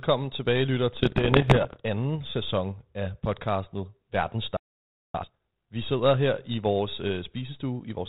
velkommen tilbage, lytter, til denne her anden sæson af podcasten Verdens Start. Vi sidder her i vores øh, spisestue, i vores